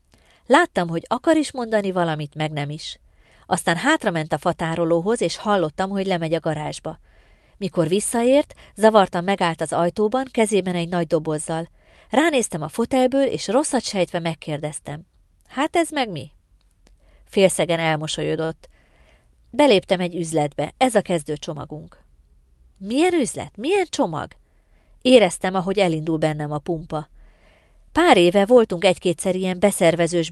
Láttam, hogy akar is mondani valamit, meg nem is. Aztán hátrament a fatárolóhoz, és hallottam, hogy lemegy a garázsba. Mikor visszaért, zavartan megállt az ajtóban, kezében egy nagy dobozzal. Ránéztem a fotelből, és rosszat sejtve megkérdeztem. Hát ez meg mi? Félszegen elmosolyodott. Beléptem egy üzletbe, ez a kezdő csomagunk. Milyen üzlet? Milyen csomag? Éreztem, ahogy elindul bennem a pumpa. Pár éve voltunk egy-kétszer ilyen beszervezős